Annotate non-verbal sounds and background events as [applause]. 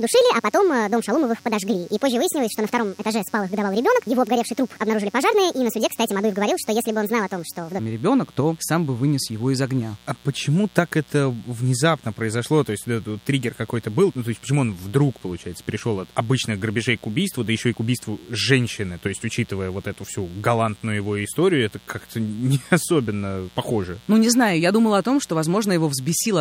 задушили, а потом э, дом Шалумовых подожгли. И позже выяснилось, что на втором этаже спал их годовалый ребенок, его обгоревший труп обнаружили пожарные, и на суде, кстати, Мадуев говорил, что если бы он знал о том, что в доме ребенок, то сам бы вынес его из огня. А почему так это внезапно произошло? То есть да, триггер какой-то был? Ну, то есть почему он вдруг, получается, перешел от обычных грабежей к убийству, да еще и к убийству женщины? То есть учитывая вот эту всю галантную его историю, это как-то не [laughs] особенно похоже. Ну, не знаю, я думала о том, что, возможно, его взбесил